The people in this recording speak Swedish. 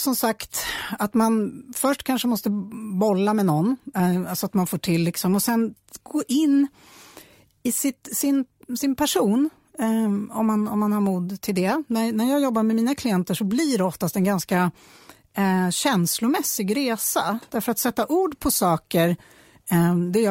som sagt att man först kanske måste bolla med någon, eh, så alltså att man får till liksom, och sen gå in i sitt, sin, sin person, eh, om, man, om man har mod till det. När, när jag jobbar med mina klienter så blir det oftast en ganska eh, känslomässig resa, därför att sätta ord på saker, eh, det gör